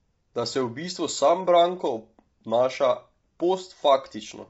Da se v bistvu sam Branko obnaša postfaktično.